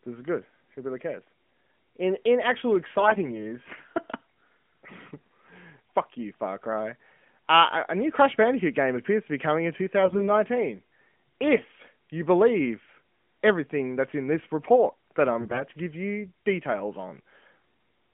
this is good? Who really cares? In in actual exciting news, Fuck you, Far Cry. Uh, a new Crash Bandicoot game appears to be coming in 2019. If you believe everything that's in this report that I'm about to give you details on.